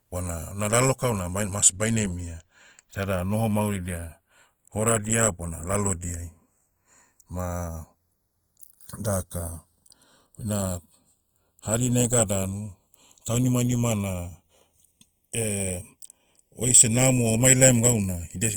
bona una lalokau na man- mas baine mia. Tada noho mauridia, horadia bona lalodiai. Ma, daka, oina, hari nega danu, taunimanima na, eh, oise namo omailaiam gauna, idia s-